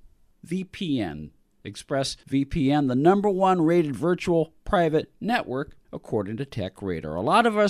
VPN. Express VPN, the number one rated virtual private network according to TechRadar. A lot of us